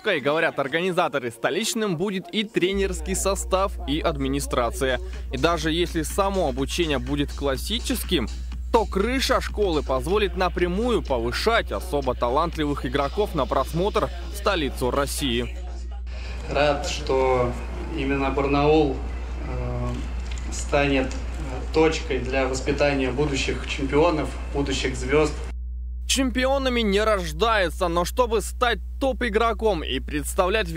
говорят организаторы, столичным будет и тренерский состав, и администрация. И даже если само обучение будет классическим – то крыша школы позволит напрямую повышать особо талантливых игроков на просмотр в столицу России. Рад, что именно Барнаул э, станет э, точкой для воспитания будущих чемпионов, будущих звезд Чемпионами не рождается, но чтобы стать топ-игроком и представлять